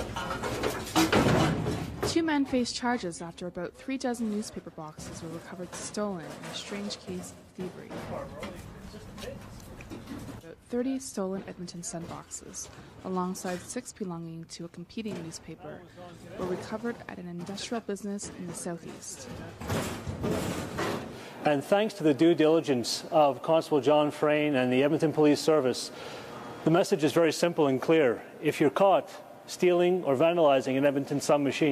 two men faced charges after about three dozen newspaper boxes were recovered stolen in a strange case of thievery. About 30 stolen Edmonton Sun boxes, alongside six belonging to a competing newspaper, were recovered at an industrial business in the southeast. And thanks to the due diligence of Constable John Frayne and the Edmonton Police Service, the message is very simple and clear. If you're caught, stealing, or vandalizing an Edmonton Sun machine,